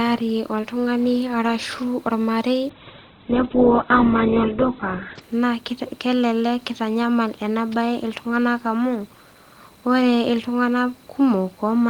oltungani ashu ormarei nepuo amany olduka na kelelek itanyamal enabae ltunganak oleng amu ore ltunganak kumok